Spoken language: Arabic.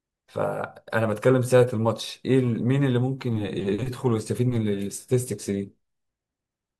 فانا بتكلم ساعه الماتش ايه ال- مين اللي ممكن ي- يدخل ويستفيد من الستاتستكس دي